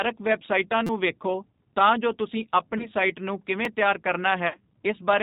ਵੈੱਬਸਾਈਟਾਂ ਨੂੰ ਵੇਖੋ ਤਾਂ ਜੋ ਤੁਸੀਂ ਆਪਣੀ ਸਾਈਟ ਨੂੰ ਕਿਵੇਂ ਤਿਆਰ ਕਰਨਾ ਹੈ ਇਸ ਬਾਰੇ